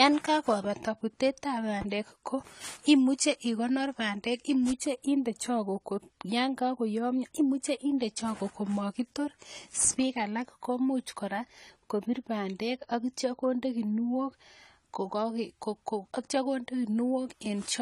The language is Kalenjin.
Yon kakopata putetab pandek ko imuchei ikonor pandek imuchei inde choko yon kakoyomyo imuchei inde choko komakitor biik alak komuuch kora kopir pandek akityo konde kinuok en